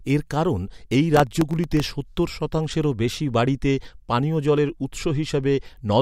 এর কারণ, এই রাজ্যগুলিতে সত্তর শতাংশেরও বেশি বাড়িতে, পানীয় জলের উৎস হিসাবে